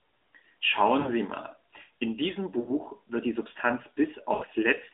Schauen Sie mal, in diesem Buch wird die Substanz bis aufs letzte